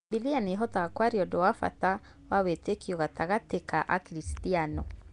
Bibilia nĩĩhotaga kwaria ũndũ wa bata wa wĩtĩkio gatagatĩ ka Akristiano